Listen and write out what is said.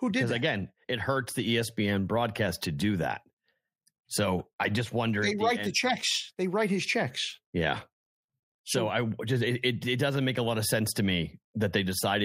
Who did? Because again, it hurts the ESPN broadcast to do that. So I just wonder. They write the checks. They write his checks. Yeah. So hmm. I just it, it, it doesn't make a lot of sense to me that they decided